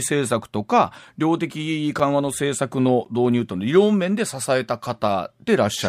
政策とか量的緩和の政策の導入との論面で支えた方でいらっしゃ